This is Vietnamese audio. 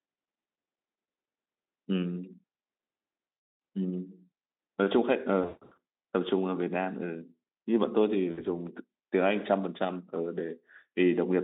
ừ ừ ở chung khách ở tập trung ở Việt Nam ừ. như bọn tôi thì dùng tiếng Anh trăm phần trăm ở để vì đồng nghiệp